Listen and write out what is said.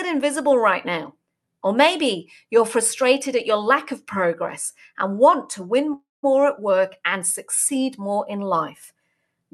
invisible right now. Or maybe you're frustrated at your lack of progress and want to win more at work and succeed more in life.